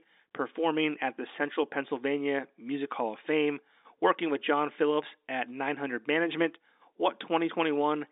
performing at the Central Pennsylvania Music Hall of Fame, working with John Phillips at 900 Management, what 2021